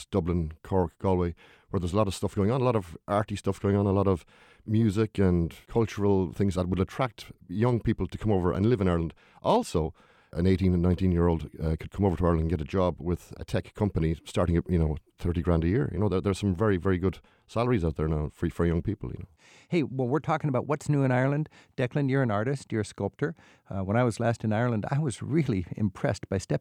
Dublin, Cork, Galway where there's a lot of stuff going on, a lot of arty stuff going on, a lot of music and cultural things that would attract young people to come over and live in Ireland. Also, an 18 and 19 year old uh, could come over to Ireland and get a job with a tech company starting, you know, 30 grand a year. You know, there, there's some very, very good salaries out there now for, for young people, you know. Hey, well, we're talking about what's new in Ireland. Declan, you're an artist, you're a sculptor. Uh, when I was last in Ireland, I was really impressed by stepping